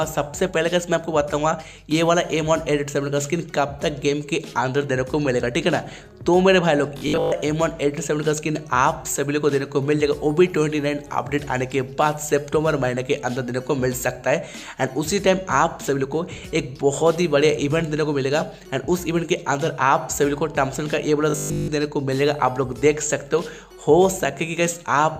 सबसे पहले गैस मैं आपको बताऊंगा ये वाला एम वन एडिट सेवन का स्किन कब तक गेम के अंदर देने को मिलेगा ठीक है ना तो मेरे भाई लोग ये वाला एम वन एडिट सेवन का स्किन आप सभी लोग को देने को मिल जाएगा O B twenty nine update आने के बाद सेप्टेम्बर महीने के अंदर देने को को मिल सकता है एंड उसी टाइम आप सभी लोग को एक बहुत ही बड़े इवेंट देने को मिलेगा एंड उस इवेंट के अंदर आप सभी लोग को टम्सन का ये बड़ा स्किन भी देने को मिलेगा आप लोग देख सकते हो हो सके कि गैस आप